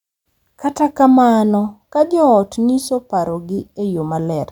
Kata kamano, ka jo ot nyiso parogi e yo maler